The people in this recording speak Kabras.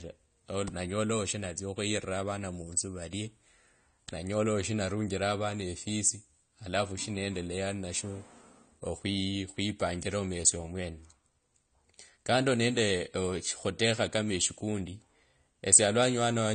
ta. Nanyolowo shinatsya okhuyiriva avana munzu value nanyolowo shinatsya okhuyiriva avana munzu valie nanyolowo shinavunjira omwana efisi alafu shinendeleya ninesho okhwioanjilomo esie omwene kando nende okhutekha kama eshikundi esie alwanyi wannje